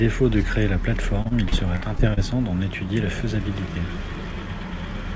défaut de créer la plateforme, il serait intéressant d’en étudier la faisabilité.